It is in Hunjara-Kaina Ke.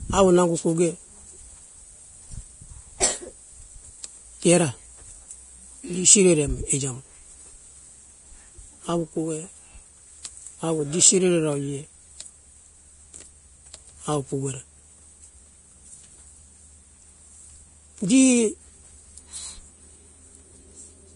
awo nango koge kera mumu sireremu eija mo awo kowe awo di sirereraie awo puwera di